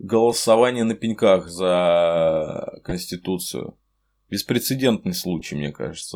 голосование на пеньках за Конституцию. Беспрецедентный случай, мне кажется.